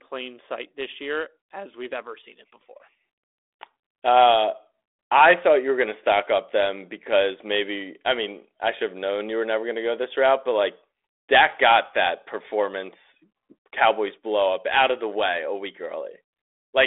plain sight this year as we've ever seen it before. Uh, I thought you were going to stock up them because maybe, I mean, I should have known you were never going to go this route, but like Dak got that performance Cowboys blow up out of the way a week early. Like